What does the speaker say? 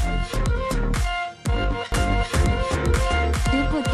Duplicate